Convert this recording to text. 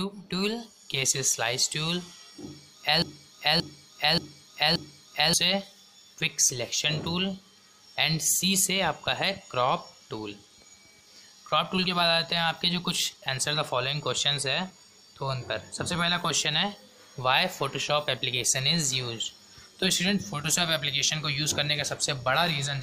tool के से slice tool L से quick selection tool and C से आपका है क्रॉप टूल क्रॉप टूल के बाद आते हैं आपके जो कुछ आंसर द फॉलोइंग क्वेश्चन है तो उन पर सबसे पहला क्वेश्चन है why Photoshop application is use तो स्टूडेंट फोटोशॉप एप्लीकेशन को यूज़ करने का सबसे बड़ा रीज़न